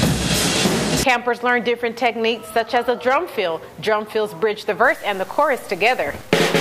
Campers learn different techniques such as a drum fill. Drum fills bridge the verse and the chorus together.